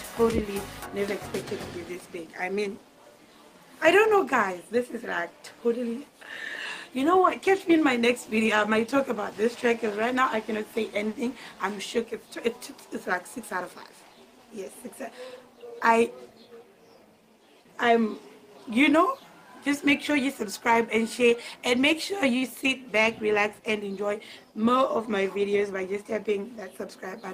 totally never expected to be this big. I mean, I don't know guys, this is like totally you know what? Catch me in my next video. I might talk about this track because right now I cannot say anything. I'm shook. It's, it's, it's like 6 out of 5. Yes, 6 out. I, I'm, you know, just make sure you subscribe and share and make sure you sit back relax and enjoy more of my videos by just tapping that subscribe